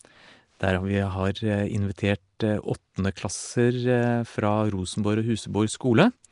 Der ha vi har invitert åttendeklasser fra Rosenborg og Huseborg skole